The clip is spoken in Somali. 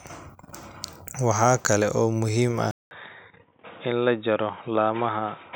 Waxa kale oo muhiim ah in la jaro laamaha